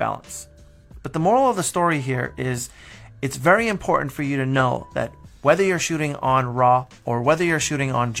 balance. But the moral of the story here is it's very important for you to know that whether you're shooting on RAW or whether you're shooting on